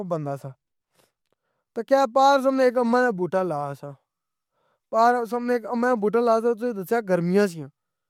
بندہ سہ۔ تکیا پار سامنے اِک امّا نے بوٹا لایا سہ۔ پار سامنے اِک امّا نے بوٹا لایا سہ تُساں دسیا گرمیاں سیاں۔